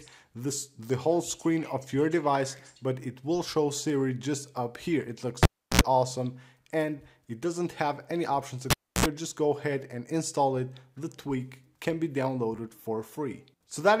this the whole screen of your device, but it will show Siri just up here. It looks awesome and it doesn't have any options to Just go ahead and install it. The tweak can be downloaded for free. So that